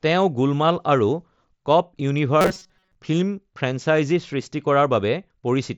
তেওঁ গোলমাল আৰু cop universe film franchise সৃষ্টি কৰাৰ বাবে পৰিচিত।